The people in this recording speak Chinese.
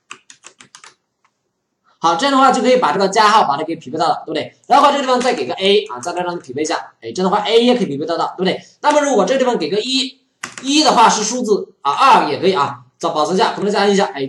好，这样的话就可以把这个加号把它给匹配到了，对不对？然后这个地方再给个 A 啊，再来让它匹配一下，哎，这样的话 A 也可以匹配得到对不对？那么如果这个地方给个一，一的话是数字啊，二也可以啊，再保存一下，可能再按一下，哎，